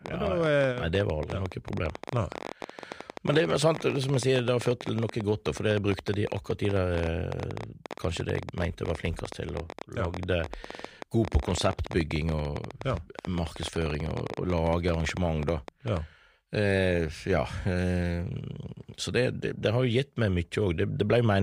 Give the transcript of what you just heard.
og da, eh, Nei, det var aldri noe problem. Nei. Men det er sant, som jeg sier, det har ført til noe godt, for det brukte de akkurat de der eh, Kanskje det jeg mente var flinkest til, og lagde ja. god på konseptbygging og ja. markedsføring, og, og, lage arrangement, da. Ja. Eh, ja eh, så det, det, det, har jo gitt meg mye òg. Det, det, ble